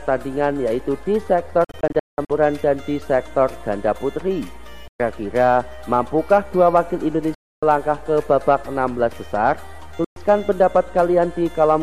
pertandingan yaitu di sektor ganda campuran dan di sektor ganda putri. Kira-kira mampukah dua wakil Indonesia melangkah ke babak 16 besar? Tuliskan pendapat kalian di kolom